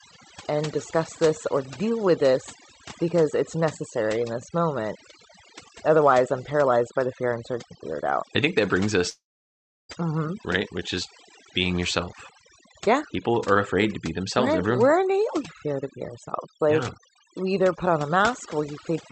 and discuss this or deal with this because it's necessary in this moment? Otherwise, I'm paralyzed by the fear, uncertainty, or doubt. I think that brings us mm-hmm. right? Which is being yourself. Yeah. People are afraid to be themselves. We're, Everyone... we're innately fear to be ourselves. Like yeah. we either put on a mask or we fade the